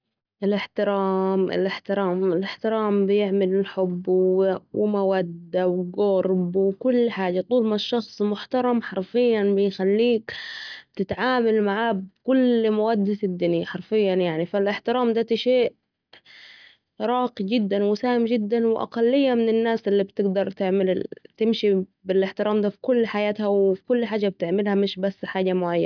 الاحترام الاحترام ، الاحترام بيعمل حب و مودة و قرب و كل حاجه ، طول ما الشخص محترم حرفياً بيخليك تتعامل معاه حرفياً بكل مودة الدنيا ، حرفياً يعني والاحترام ديتي شئ راقي جداً و سامي جداً ، واقليه من الناس الي بتقدر تمشي بالاحترام ديتي في كل حياتها و في كل حاجه بتعملها مش بس حاجه معينه